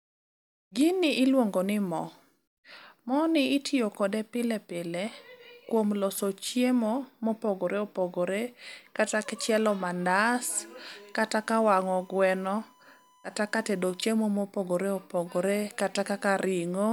Gini iluongo ni mo. Moni itiyo kode pile pile kuom loso chiemo mopogore opogore kata ka chielo mandas, kata ka wang'o gweno, kata ka tedo chiemo mopogore opogore kata kaka ring'o.